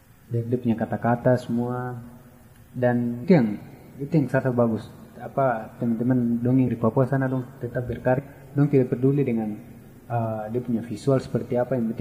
dan dia punya kata-kata semua dan itu yang itu yang saya rasa bagus apa teman-teman dong yang dari Papua sana dong tetap berkarya dong tidak peduli dengan uh, dia punya visual seperti apa yang